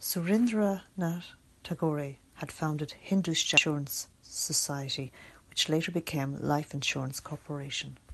Surendranath Tagore had founded Hindusthan Insurance Society, which later became Life Insurance Corporation.